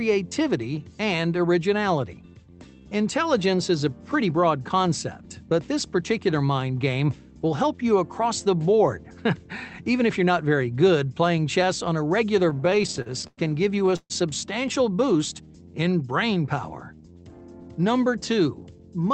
creativity and originality. Intelligence is a pretty broad concept, but this particular mind game will help you across the board. Even if you're not very good, playing chess on a regular basis can give you a substantial boost in brain power. Number 2.